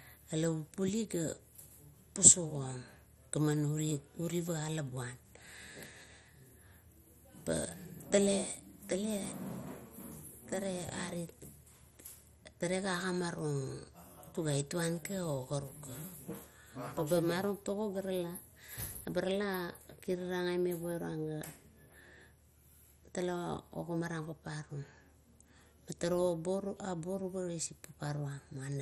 Ila bubuli ga posok ong gaman urica alabuan, ba tale, tale, tare, tare agimarung tuga ituanka okaruka, ba marong togo garala kirarang aime poirung, talaga ogimarang paparung, tara abo, aboruvara isik paparung muana